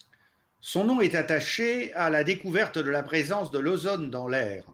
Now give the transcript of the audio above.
Son nom est attaché à la découverte de la présence de l’ozone dans l'air.